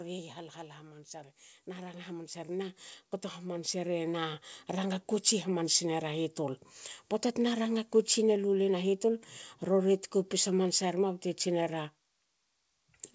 hal hal hamansar na ranga hamansar na kto hamansere na ranga kotsi hamansa nera hitul. Pota tna ranga kotsi nelulin a hitul. rori e tkopsi hamansa rme bte tsinera